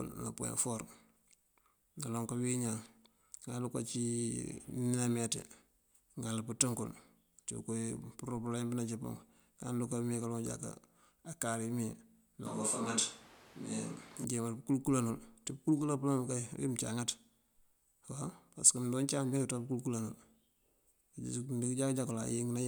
ná puweŋ foor. Naloŋ kawín ñaan ŋal arukancí ní nameeţí nëŋal pënţënkël ţí përobëlem pí nancí pun ŋal uruka mee kaloŋ jáká akar imee nokofáaŋaţ. Me njemalir pêkul kulan nul. Tí pënkul kulan pëmënţ pun kay wí mëncaŋaţ waw pasëk mënjoo mëncaŋ mbita këkul kulanël mbíinkëjojakul ink na